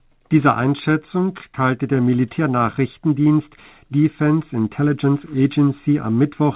Diese Einschätzung teilte der Militärnachrichtendienst Defense Intelligence Agency am Mittwoch